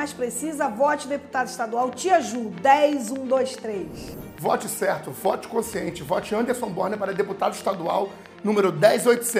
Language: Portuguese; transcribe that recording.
mais precisa, vote deputado estadual Tia Ju, 3. Vote certo, vote consciente, vote Anderson Borne para deputado estadual número 10800.